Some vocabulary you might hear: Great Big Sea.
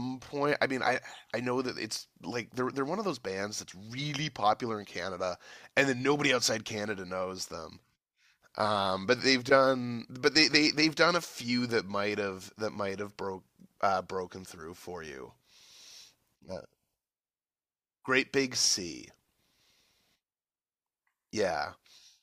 point. I mean, I I know that it's like they're they're one of those bands that's really popular in Canada, and then nobody outside Canada knows them. Um, but they've done, but they they they've done a few that might have that might have broke uh, broken through for you. Uh, Great Big C. Yeah.